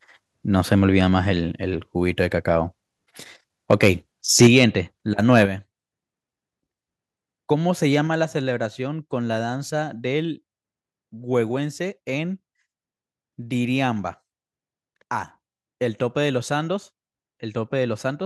no se me olvida más el, el juguito de cacao. Ok, siguiente, la nueve. ¿Cómo se llama la celebración con la danza del huehuense en Diriamba? A. El tope de los santos. El tope de los santos.